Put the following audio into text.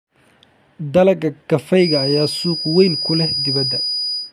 Dalagga kafeega ayaa suuq weyn ku leh dibadda.